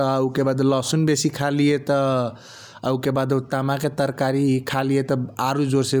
। उके बाद लसुन बेसी खलिया त उके बाद हु तमा के तरकारी खलिया त । आरु बेसी जोर से